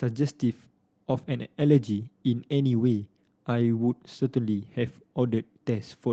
suggestive of an allergy in any way I would certainly have ordered test for